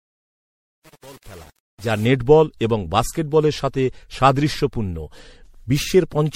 একটি মিশ্র লিঙ্গের বল খেলা, যা নেটবল এবং বাস্কেটবলের সাথে সাদৃশ্যপূর্ণ। বিশ্বের